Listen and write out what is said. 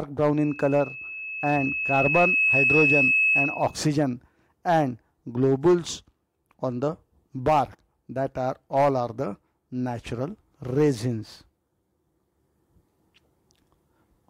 brown in colour and carbon hydrogen and oxygen and globules on the bark that are all are the natural resins